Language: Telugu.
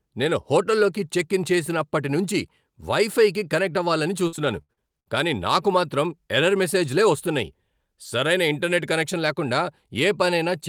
నేను హోటల్లోకి చెక్ ఇన్ చేసినప్పటి నుంచి వై ఫైకి కనెక్ట్ అవ్వాలని చూస్తున్నాను, కానీ నాకు మాత్రం ఎర్రర్ మెసేజ్లే వస్తున్నాయి. సరైన ఇంటర్నెట్ కనెక్షన్ లేకుండా ఏ పనైనా